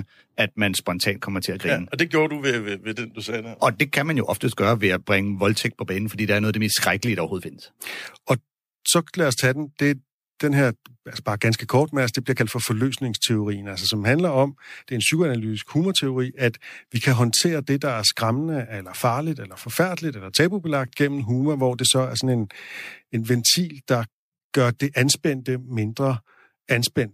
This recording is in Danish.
at man spontant kommer til at grine. Ja, og det gjorde du ved, ved, ved den, du sagde der. Og det kan man jo oftest gøre ved at bringe voldtægt på banen, fordi det er noget af det mest skrækkelige, der overhovedet findes. Og så lad os tage den. Det, den her altså bare ganske kort, altså det bliver kaldt for forløsningsteorien, altså som handler om, det er en psykoanalytisk humorteori, at vi kan håndtere det, der er skræmmende, eller farligt, eller forfærdeligt, eller tabubelagt gennem humor, hvor det så er sådan en, en ventil, der gør det anspændte mindre anspændt.